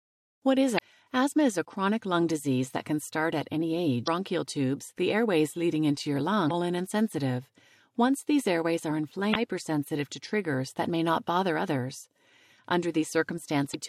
What is Asthma is a chronic lung disease that can start at any age. bronchial tubes, the airways leading into your lungs, swollen, and sensitive. Once these airways are inflamed, hypersensitive to triggers that may not bother others. Under these circumstances, to